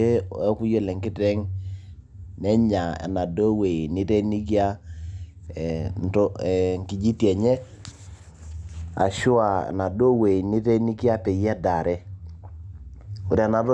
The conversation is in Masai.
eeku yiolo enkiteng nenya enaduo wueji niteenikia eenkijiti enye ashua enaduo wueji niteenikia peyie edaare ore enatoki